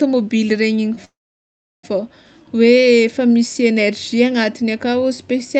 tômobily regny igny fô hoe efa misy enerzy agnatiny aka hoe spesialy